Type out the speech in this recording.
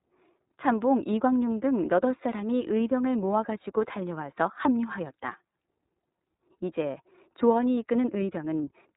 참봉 이광룡 등 너덟 사람이 의병을 모아가지고 달려와서 합류하였다. 이제 조헌이 이끄는 의병은